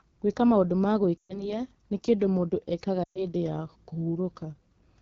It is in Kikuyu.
Gwĩka maũndũ ma gwĩkenia nĩ kĩndũ mũndũ ekaga hĩndĩ ya kũhurũka.